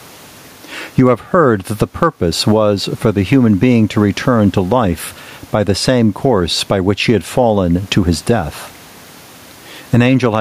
You have heard that the purpose was for the human being to return to life by the same course by which he had fallen to his death. An angel